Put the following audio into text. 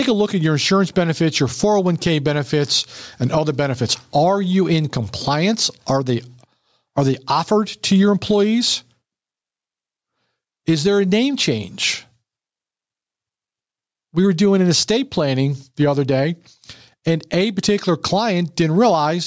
a look at your insurance benefits, your 401k benefits, and other benefits. Are you in compliance? Are they are they offered to your employees? Is there a name change? We were doing an estate planning the other day, and a particular client didn't realize